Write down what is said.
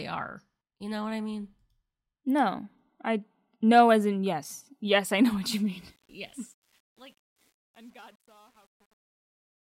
are. You know what I mean? No. I no as in yes. Yes, I know what you mean. yes. Like and God saw how good it was.